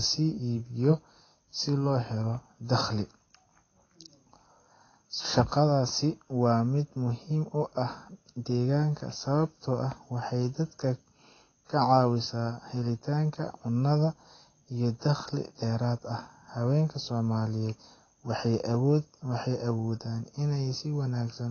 iibiyo si loo helo dakhli. Shaqadaasi waa mid muhiim u ah deegaanka, sababtoo ah waxay dadka ka caawisaa helitaanka cunnada iyo dakhli dheeraad ah. Haweenka Soomaaliyeed waxay awoodaan inay si wanaagsan